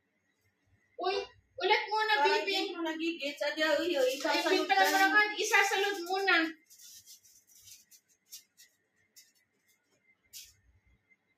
Gets, adi, uyo, isasalot na. Ay, pala isasalot muna.